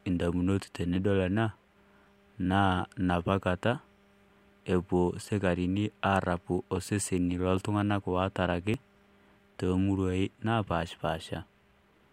indamunot tenidol ena, naanapakata ewuo isikarini arapu oseseni oltung'ana oataraki, toomuruai napaashipaasha,